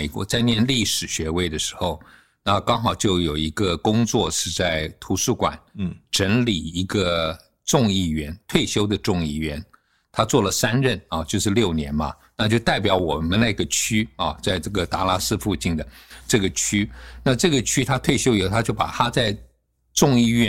国在念历史学位的时候，那刚好就有一个工作是在图书馆，嗯，整理一个众议员退休的众议员，他做了三任啊，就是六年嘛。那就代表我们那个区啊，在这个达拉斯附近的这个区，那这个区他退休以后，他就把他在众议院